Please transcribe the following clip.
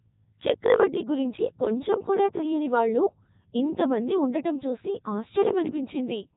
చక్రవడ్డీ గురించి కొంచెం కూడా తెలియని వాళ్ళు ఇంత మంది ఉండటం చూసి ఆశ్చర్యమనిపించింది.